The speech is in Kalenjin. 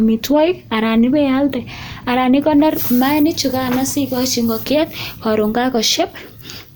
amitwokik anan ipealde anan ikonor mayainik chukano sikochi ingokiet karon kakoshep